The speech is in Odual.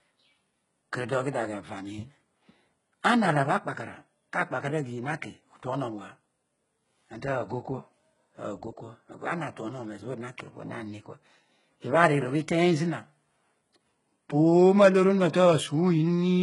akpakaraabh odi ogtudio akiara aron awa arabh akpa kara ka akparkara aghii haki udioroon ugha auta gokua, agokue anatuoreo ezobho odihakikua podi nawi kua ibha aruru obho itey zina pooroa hoorohuna tasuua nini